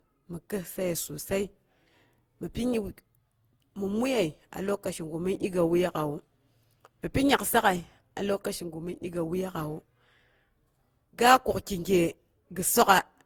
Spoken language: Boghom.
mi kəossaye susai mi muiye a lokaci gu min igga wuyak'awu, mi pi nyaksak'əo a lokaci min igga wuyak'awu ga kukki gye gi sok'a